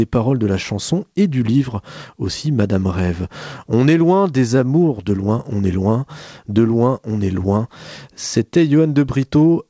paroles de la chanson et du livre, aussi Madame Rêve. On est loin des amours, de loin on est loin, de loin on est loin. C'était Johan de Brito